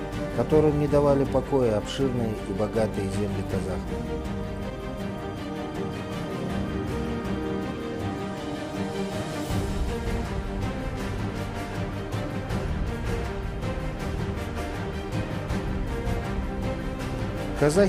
которым не давали покоя обширные и богатые земли казахов. Казахи